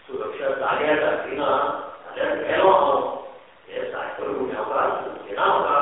सुरक्षा जाग्यार घातली ना जाल्यार मेलों हांव. हे सायबर गुन्यांवकार सोडचे ना म्हाका.